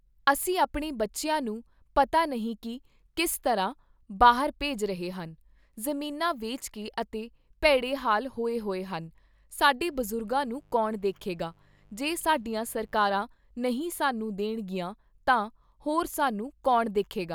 ਅਸੀਂ ਆਪਣੇ ਬੱਚਿਆਂ ਨੂੰ ਪਤਾ ਨਹੀਂ ਕਿ ਕਿਸ ਤਰ੍ਹਾਂ ਬਾਹਰ ਭੇਜ ਰਹੇ ਹਨ, ਜ਼ਮੀਨਾਂ ਵੇਚ ਕੇ ਅਤੇ ਭੈੜੇ ਹਾਲ ਹੋਏ ਹੋਏ ਹਨ। ਸਾਡੇ ਬਜ਼ੁਰਗਾਂ ਨੂੰ ਕੌਣ ਦੇਖੇਗਾ, ਜੇ ਸਾਡੀਆਂ ਸਰਕਰਾਂ ਨਹੀਂ ਸਾਨੂੰ ਦੇਣਗੀਆਂ ਤਾਂ ਹੋਰ ਸਾਨੂੰ ਕੌਣ ਦੇਖੇਗਾ